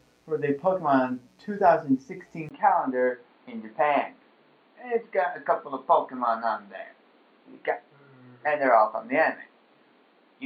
for the Pokemon 2016 calendar in Japan. And it's got a couple of Pokemon on there. You got, hmm. and they're all from the anime. You